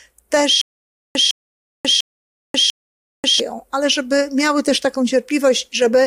też mają, ale żeby miały też taką cierpliwość, żeby